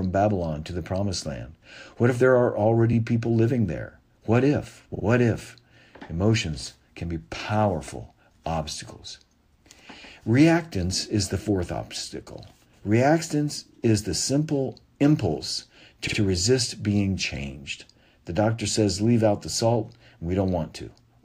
Babylon to the Promised Land? What if there are already people living there? What if? What if? Emotions can be powerful obstacles. Reactance is the fourth obstacle. Reactance is the simple impulse to resist being changed. The doctor says, leave out the salt. We don't want to.